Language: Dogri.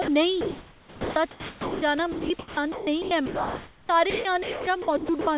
ओ नेईं! बस्सा जाना मिगी पसंद नेईं ऐ, मां। सारे ञ्याणे मेरा मौजू